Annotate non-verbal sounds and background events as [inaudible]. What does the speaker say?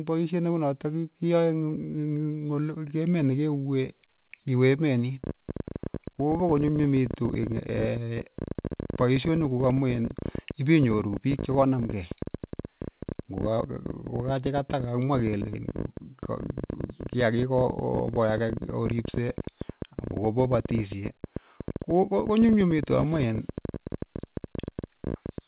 paisheet ne unotok ki- ki kiyae [unintelligible] emeet ne ke uee iwe emeet niin, ko po ko nyumnyumitu eng' [hesitation] poishinik kuk amu iin ipinyoru piik cho ko naamkei, ngo ka- ka- kachekatak kakimwa kele [unintelligible] kiakiik oo- o- o poyake o- oriipse o- opopatishe ko- ko nyumnyumitu amu iin amu